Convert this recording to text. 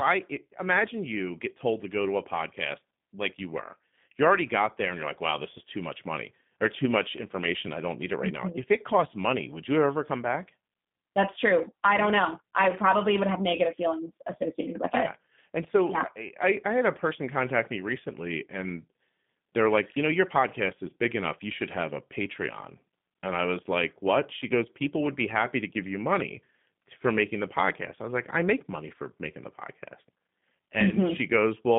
I it, imagine you get told to go to a podcast like you were, you already got there, and you're like, wow, this is too much money or too much information. I don't need it right now. Mm-hmm. If it costs money, would you ever come back? That's true. I right. don't know. I probably would have negative feelings associated with yeah. it. And so yeah. I, I had a person contact me recently and they're like, you know, your podcast is big enough. You should have a Patreon. And I was like, what? She goes, people would be happy to give you money for making the podcast. I was like, I make money for making the podcast. And mm-hmm. she goes,